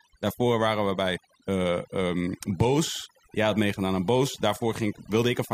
Daarvoor waren we bij eh, ehm, Boos. Jij had meegedaan aan Boos. Daarvoor ging, wilde ik een